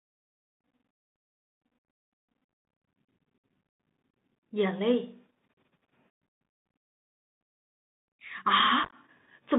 眼泪啊？怎